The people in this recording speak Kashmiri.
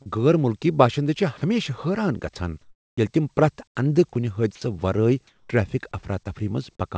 غٲر مٗلکی باشندٕ چھِ ہمیشہٕ حٲران گژھان ییلہِ تَم پریتھ اندٕ كٗنہِ حٲدِشہٕ ورٲیی ٹریفک افراتفری منٛز پكان